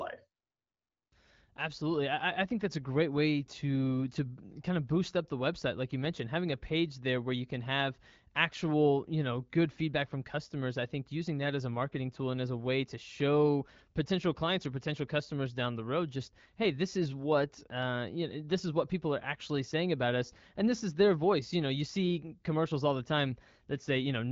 life Absolutely, I, I, think that's a great way to to kind of boost up the website, like you mentioned, having a page there where you can have actual, you know, good feedback from customers. I think using that as a marketing tool and as a way to show potential clients or potential customers down the road, just hey, this is what uh, you know, this is what people are actually saying about us, and this is their voice. You know, you see commercials all the time that say, you know,